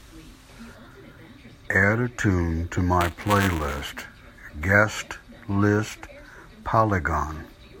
Add a tune to my playlist Guest List Polygon